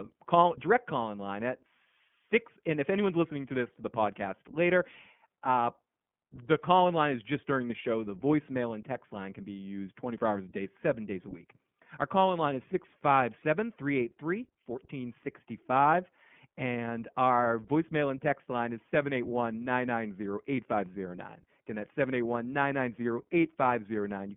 call direct call-in line at six. And if anyone's listening to this to the podcast later, uh the call in line is just during the show. The voicemail and text line can be used 24 hours a day, seven days a week. Our call in line is 657 383 1465. And our voicemail and text line is 781 990 8509. Again, that's 781 990 8509. You